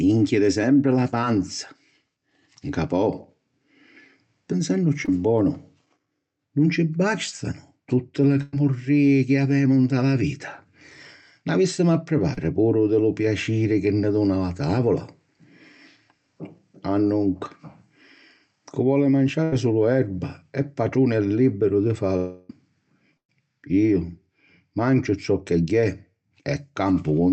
jìnchiri sempri la panza. Nca po', pinsànnucci bonu, nun ci bàstanu tutti li camurrìi chi avemu nta la vita, n'avìssimu a privari puru di lu piaciri chi ni duna la tàvula? Annunca, cu' voli manciari sulu erva è patruni e lìbiru di fallu, iu, manciu zocchegghè e campu